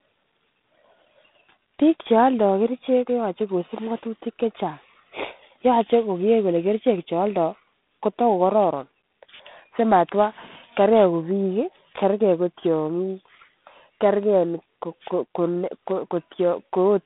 Bik chealda kerichek koyache ko kosib ng'atutik chechang yache koker kole kerichek chealdo kotokor kararan, simatwa kerke ko bik ih, kerke ko tiang'ik ih kerge ko agot